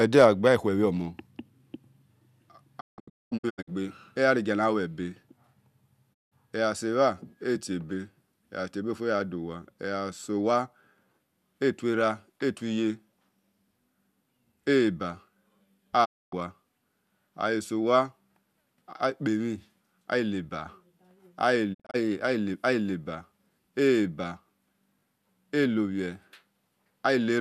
Ede gha gbe aghi khue bhomon amui-an gbe egha riegiana luebe egha sebha etie-be egha tie befo egha dowa egha sowa etue ra e tue ye eleba agha riowa agha so wa aghi kpe- mhie aleba eghi eba elobhie eghi